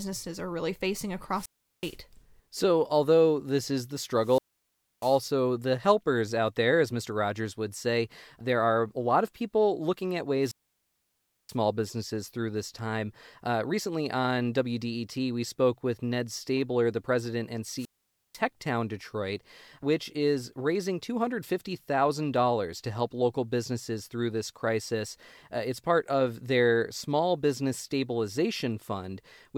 businesses are really facing across So, although this is the struggle, also the helpers out there, as Mr. Rogers would say. There are a lot of people looking at ways small businesses through this time. Uh, recently on WDET, we spoke with Ned Staebler, the president and TechTown Detroit, which is raising $250,000 to help local businesses through this crisis. Uh, it's part of their Small Business Stabilization Fund,